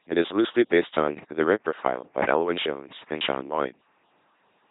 It is loosely based on "The Ripper File" by Elwyn Jones and John Lloyd.